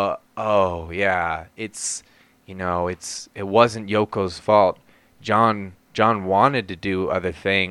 oh yeah, it's you know, it's it wasn't Yoko's fault. John John wanted to do other things,